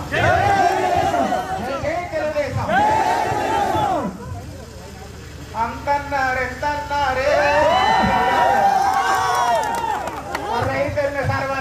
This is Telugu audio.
అంతన్నారు